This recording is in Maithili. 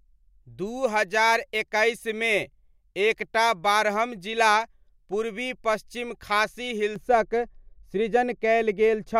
दू हजार एकैसमे एक टा बारहम जिला पूर्वी पश्चिम खासी हिल्सक सृजन कयल गेल